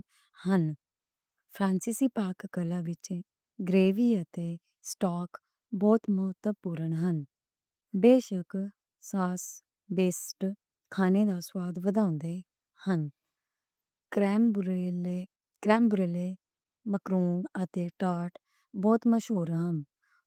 فرانسیسی پاک کلا وچ گریوی اتے اسٹاک بہت مہتوپورن ہن۔ بیشک ساس بہترین کھانے دا ذائقہ ودھاؤندے ہن۔ کریم برولے، مکرون اتے ٹارٹ بہت مشہور ہن۔